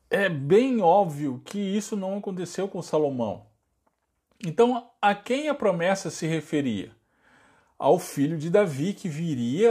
É bem óbvio que isso não aconteceu com Salomão. Então, a quem a promessa se referia? Ao filho de Davi que viria